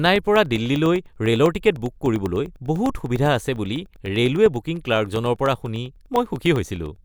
পৰা দিল্লীলৈ ৰে’লৰ টিকট বুক কৰিবলৈ বহুত সুবিধা আছে বুলি ৰে’লৱে বুকিং ক্লাৰ্কজনৰ পৰা শুনি মই সুখী হৈছিলোঁ।